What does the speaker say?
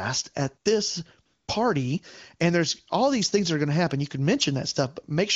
at this party and there's all these things that are going to happen. You can mention that stuff, but make